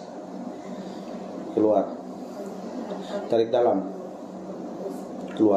keluar tarik dalam keluar